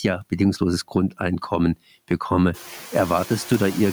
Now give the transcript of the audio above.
Jahr bedingungsloses Grundeinkommen bekomme? Erwartest du da irgendwelche